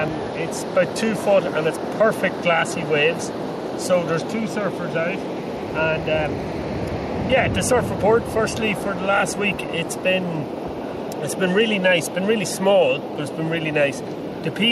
it's about two foot and it's perfect glassy waves. So there's two surfers out and um, yeah, the surf report firstly for the last week it's been it's been really nice, been really small, but it's been really nice. The peak